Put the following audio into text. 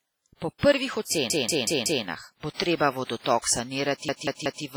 Po prvih ocenah bo treba vodotok sanirati